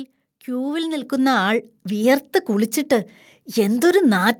ക്യൂവിൽ നിൽക്കുന്ന ആൾ വിയർത്ത് കുളിച്ചിട്ട് എന്തൊരു നാറ്റാ